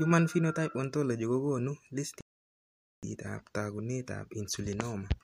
Human phenotype Ontology kokoonu listiitab taakunetaab Insulinoma.